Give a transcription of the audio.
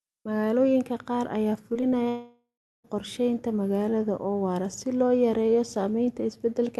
Magaalooyinka qaar ayaa fulinaya qorshaynta magaalada oo waara si loo yareeyo saamaynta isbedelka